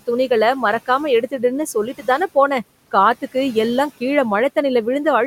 துணிகள மறக்காம எடுத்துடுன்னு சொல்லிட்டுதானே போனேன்... காத்துக்கு எல்லாம் கீழ மழத்தண்ணில விழுந்து,